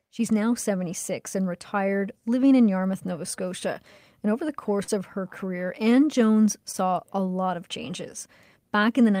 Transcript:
She's now 76 and retired, living in Yarmouth, Nova Scotia. And over the course of her career, Ann Jones saw a lot of changes. Back in the